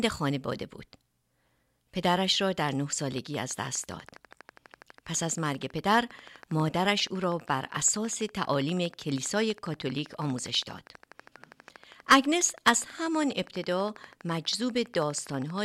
خانواده بود. پدرش را در نه سالگی از دست داد. پس از مرگ پدر، مادرش او را بر اساس تعالیم کلیسای کاتولیک آموزش داد. اگنس از همان ابتدا مجذوب داستانهایی